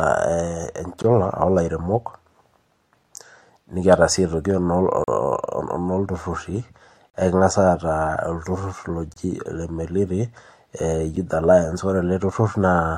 enchula enoo ilaremok nekiataa sii aitoki enoo iltururi ekinggaas aaata olturur loojii lemereri youth alliance naa